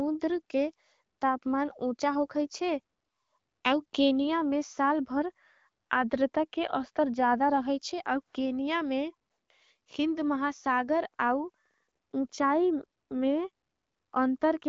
समुद्र के तापमान। उचा होगाईच्छे केनिया में साल भर आद्रता के अस्तर। जादा रहाईच्छे केनिया में हिंद महा सागर और उचाई। में अंतर के